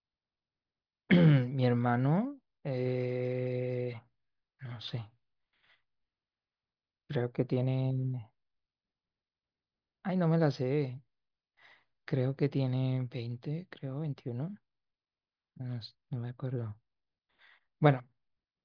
Mi hermano, eh, no sé, creo que tiene, ay, no me la sé, creo que tiene 20, creo 21, no, s- no me acuerdo. Bueno,